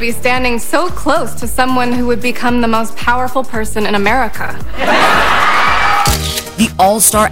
be standing so close to someone who would become the most powerful person in America. The all star